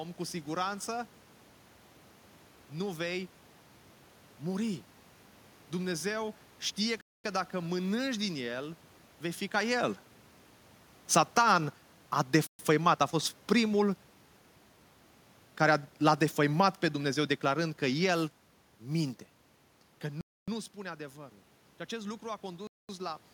cu siguranță nu vei muri. Dumnezeu știe că dacă mănânci din el, vei fi ca el. Satan a defăimat, a fost primul care l-a defăimat pe Dumnezeu declarând că el minte, că nu spune adevărul. Și acest lucru a condus la,